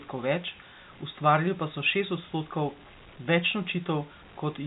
več, ustvarili pa so šest odstotkov več nočitev kot